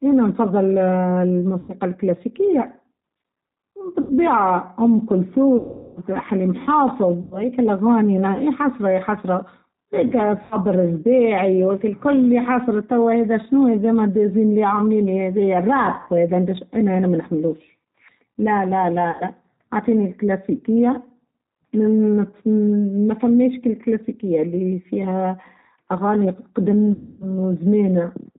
أنا نفظل الموسيقى الكلاسيكيه بطبيعه أم كلثوم عبد الحليم حافظ وهيك الأغاني يعني يا حسره يا حسره هيكا صابر الرباعي و هيكا الكل يا حسره توا هاذا شنو هاذا مادام يزينلي عامليني هاذايا راب و هنا أنا ما نحملوش لا لا لا لا عاطيني الكلاسيكيه مفهمناش الكلاسيكيه إلي هى فيها أغاني قديم و زوينه.